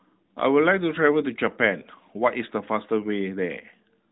I would like to travel to Japan what is the fast way there